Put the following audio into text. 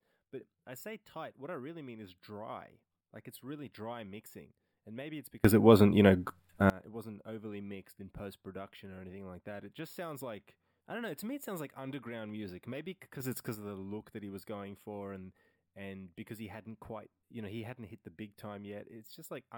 But I say tight. What I really mean is dry. Like it's really dry mixing. And maybe it's because it wasn't you know uh, it wasn't overly mixed in post production or anything like that. It just sounds like I don't know. To me, it sounds like underground music. Maybe because it's because of the look that he was going for, and and because he hadn't quite, you know, he hadn't hit the big time yet. It's just like